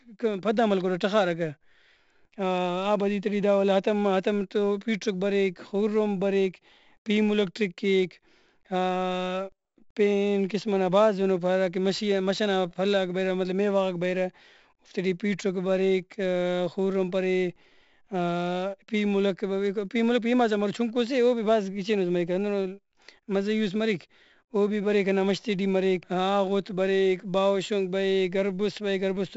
پدام ہلکرہ ٹخارکہ آبادی تے ٹی دا ولدا ہتم ہتم تو پیٹرک بریک خورومب بریک پیملک ٹرکیک پین قسم ئنا بھاز دہنو بریرہ ہرا مشیئا مش ئنا پلاک بریرہ مطلب میوہ غاک بریرہ اوفتے ٹی پیٹرک بریک خورومب بریک پیملک بریک پیملک پیمازان بارو چُنکو سے او بھی بھاز گچینوس مریک ہندنو مزئیوس مریک او بھی بریک ہندا مش تے ٹی مریک۔ آغوت بریک باہوشنک بریک گربُست بریک گربُست تو